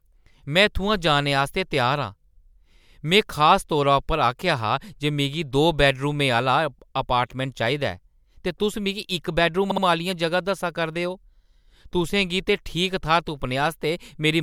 मैं इत्थुआं जाने आस्तै त्यार आं। मैं खास तौर उप्पर आखेआ हा जे मिगी दो-बैड्डरूमें आह्‌ला अपार्टमैंट चाहिदा ऐ, ते तुस मिगी इक बैड्डरूम आह्‌लियां ज'गां दस्सा करदे ओ। तुसें गी ते ठीक थाह्‌र तुप्पने आस्तै मेरी